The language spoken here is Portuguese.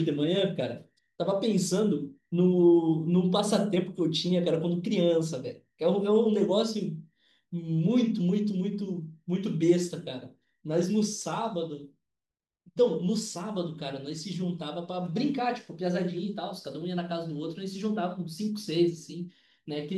de manhã, cara? Tava pensando no, no passatempo que eu tinha, cara, quando criança, velho. Que É um, é um negócio muito, muito, muito, muito besta, cara. Mas no sábado, Então, no sábado, cara, nós se juntava para brincar, tipo, piazadinha e tal, cada um ia na casa do outro, nós se juntava com cinco, seis, assim, né?